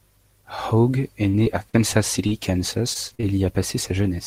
Hogue est né à Kansas City, Kansas, et il y a passé sa jeunesse.